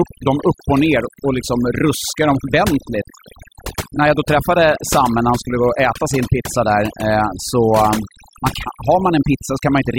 dem upp och ner och liksom ruskar dem ordentligt. När jag då träffade Samme när han skulle gå och äta sin pizza där, eh, så man kan, har man en pizza så kan man inte